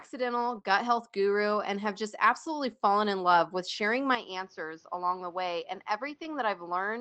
accidental gut health guru and have just absolutely fallen in love with sharing my answers along the way and everything that I've learned